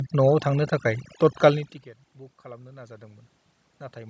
न'आव थांनो थाखाय तत्कालनि टिकेट बुक खालामनो नाजादोंमोन, नाथाय